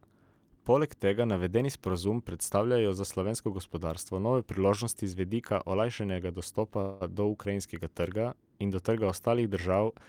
Poleg tega navedeni sporazumi predstavljajo za slovensko gospodarstvo nove priložnosti z vidika olajšanega dostopa do ukrajinskega trga in do trga ostalih držav